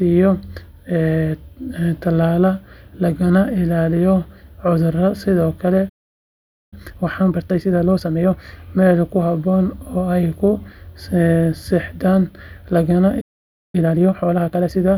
siiyo tallaal lagana ilaaliyo cudurrada sidoo kale waxaan bartay sida loo sameeyo meel ku habboon oo ay ku seexdaan lagana ilaaliyo xoolaha kale sida